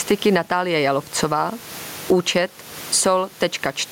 Natálie Jalovcová, účet sol.čte,